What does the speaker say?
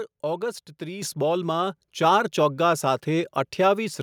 August ત્રીસ બોલમાં, ચાર ચોગ્ગા સાથે અઠયાવિસ